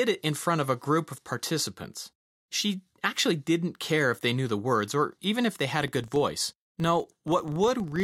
it in front of a group of participants. She actually didn't care if they knew the words or even if they had a good voice. No, what Wood really